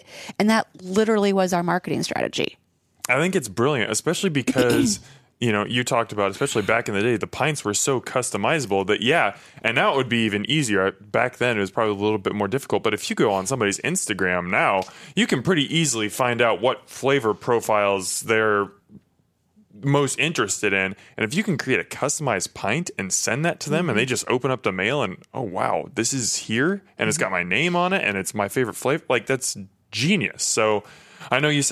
And that literally was our marketing strategy. I think it's brilliant, especially because. you know, you talked about, especially back in the day, the pints were so customizable that, yeah, and now it would be even easier. Back then, it was probably a little bit more difficult. But if you go on somebody's Instagram now, you can pretty easily find out what flavor profiles they're most interested in. And if you can create a customized pint and send that to them mm-hmm. and they mm-hmm. just open up the mail and, oh, wow, this is here and mm-hmm. it's got my name on it and it's my favorite flavor, like that's genius. So I know you